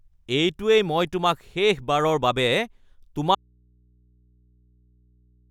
এইটোৱেই মই তোমাক শেষবাৰৰ বাবে তোমাৰ